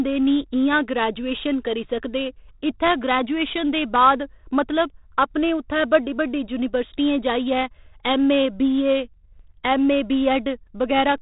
नि इ'यां ग्रैजुएशन करी सकदे इत्थै ग्रैजुएशन दे बाद मतलब अपने उत्थै बड्डी बड्डी यूनिवर्सटियें जाइयै MA BA MA B Ed. बगैरा